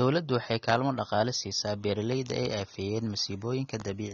Dawladdu waxay kaalmo dhaqaale siisaa beeralayda ay aafeeyeen masiibooyinka dabiiciga